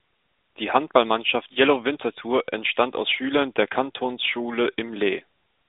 Die Handballmannschaft Yellow Winterthur entstand aus Schülern der Kantonsschule Im Lee.